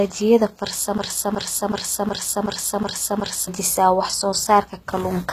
Tignoolajiyada Farsamada wanaajisaa wax soo saarka kalluunka.